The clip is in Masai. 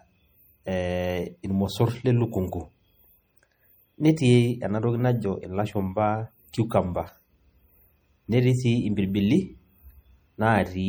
irmosor lelukunku. Netii enatoki najo ilashumpa cucumber. Netii si impirbili, natii